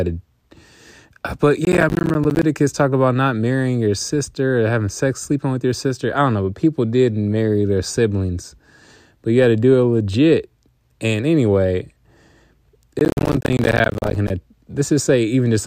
to but yeah, I remember Leviticus talk about not marrying your sister or having sex sleeping with your sister. I don't know, but people did marry their siblings. But you had to do it legit. And anyway, it's one thing to have like an this is say even just